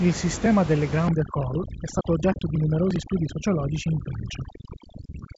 Il sistema delle "grandes écoles" è stato oggetto di numerosi studi sociologici in Francia.